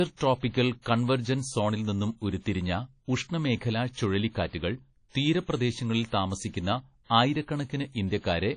intertropical convergence സോണിൽ നിന്നും ഉരുത്തിരിഞ്ഞ ഉഷ്ണമേഖലാ ചുഴലിക്കാറ്റുകൾ തീരപ്രദേശങ്ങളിൽ താമസിക്കുന്ന ആയിരക്കണക്കിന് ഇന്ത്യക്കാരെ